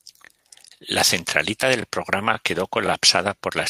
La centralita del programa quedó colapsada por las